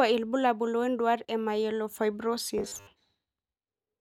ibulabul wonduat e Myelofibrosis?